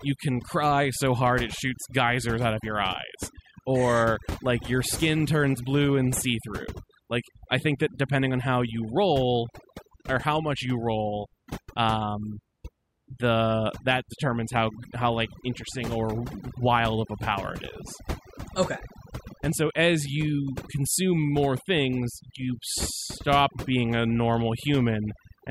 you can cry so hard it shoots geysers out of your eyes or like your skin turns blue and see-through like i think that depending on how you roll or how much you roll um the that determines how how like interesting or wild of a power it is okay and so as you consume more things, you stop being a normal human